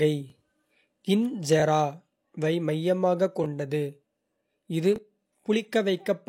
"இன்ஜெரா"வை மையமாகக் கொண்டது, இது புளிக்கவைக்கப்பட்ட